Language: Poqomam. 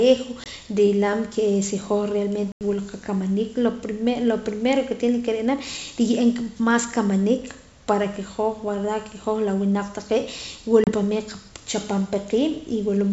parejo rilam ke si hoj realmente wila akamaniik lo primero lo primero ke tiene ke ri'nam riye'eem maas kamanik para ke hoj verdad ke hoj la wunaq taqee' wul pa'meer qachapampa qiib' y wulmoor